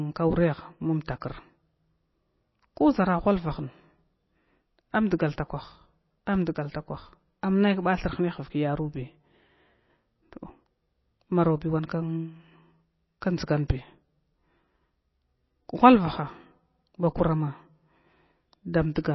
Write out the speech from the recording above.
kaureh mam takr, ko ʒara ghalva hn an duga takwah am dugal takwag, amma kbathr hir yah vak yarubi to maribi wan kdganbi ghulvaha bakurama damduga